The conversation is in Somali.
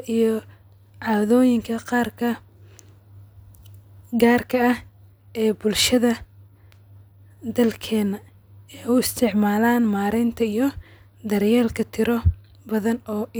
iyo cadoyinka garka ab e bulshada dalkena uisticmalan marenta iyo daryelka tiri badan oo